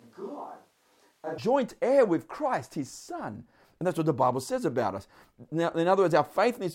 God, a joint heir with Christ, his Son. And that's what the Bible says about us. Now, in other words, our faith needs